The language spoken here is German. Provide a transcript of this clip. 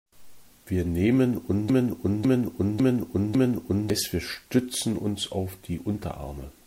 Wir nehmen unsere heißt wir stützen uns auf die Unterarme.